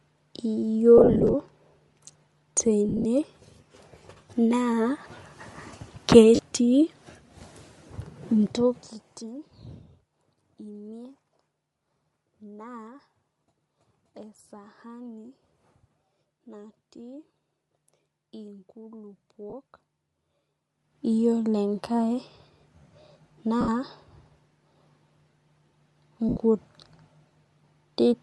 Iyiolo tene naa ketii intokitin ene naa esaani naatii inkulupuok. Iyiolo enkae inkutitik